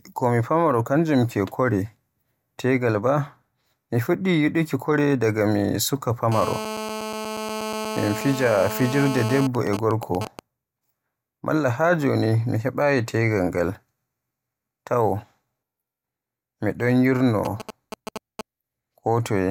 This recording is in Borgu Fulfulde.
ko mi famaaro kanjim ke kore, tegal ba. Mi fuɗɗi yiɗuuki kore daga mi famaaro, min fija fijirde debbo e gorko, malla haa joni mi heɓaayi tegal ngal taawo, mi ɗon yurno ko toye.